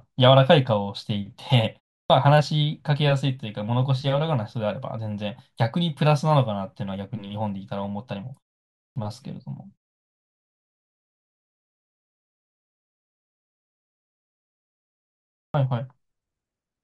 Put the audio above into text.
柔らかい顔をしていて、まあ、話しかけやすいというか、物腰柔らかな人であれば、全然、逆にプラスなのかなっていうのは、逆に日本でいたら思ったりもしますけれども。はいはい。